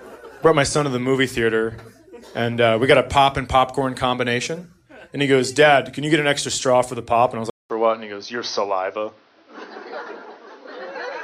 brought my son to the movie theater, and uh, we got a pop and popcorn combination. And he goes, Dad, can you get an extra straw for the pop? And I was like, For what? And he goes, Your saliva.